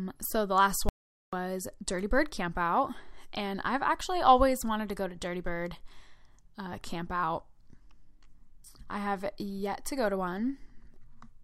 so the last was Dirty Bird Campout, and I've actually always wanted to go to Dirty Bird uh, camp out. I have yet to go to one.